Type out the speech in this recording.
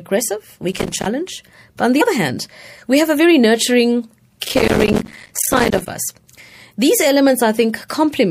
aggressive, we can challenge. But on the other hand, we have a very nurturing, caring side of us. These elements, I think, complement